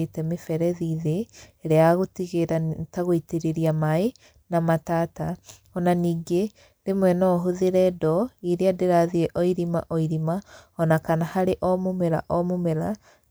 mĩberethi thĩ, ĩrĩa ya gũtigĩrĩra nĩ ta gũitĩrĩria maĩ na matata, ona ningĩ rĩmwe no hũthĩre ndoo, rĩrĩa ndĩrathiĩ o irima o irima ona kana harĩ o mũmera o mũmera,